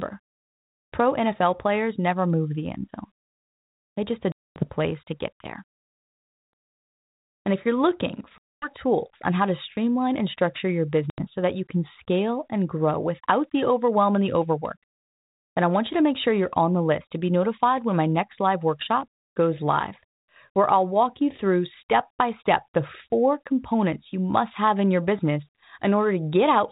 pro NFL players never move the end zone. They just plays to get there. And if you're looking for tools on how to streamline and structure your business so that you can scale and grow without the overwhelm and the overwork, then I want you to make sure you're on the list to be notified when my next live workshop goes live, where I'll walk you through step by step the four components you must have in your business in order to get out